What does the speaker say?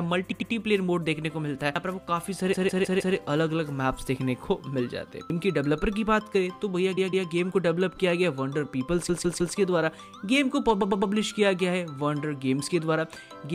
multiplayer mode देखने को मिलता है यहाँ पर आपको काफी सारे अलग अलग मैप्स देखने को मिल जाते हैं इनकी डेवलपर की बात करें तो भैया गेम को डेवलप किया गया वंडर पीपल्स के द्वारा गेम को पब्लिश किया गया है वंडर गेम्स के द्वारा